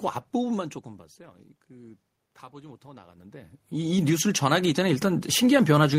그 앞부분만 조금 봤어요. 그 다 보지 못하고 나갔는데 이, 이 뉴스를 전하기 이전에 일단 신기한 변화 중에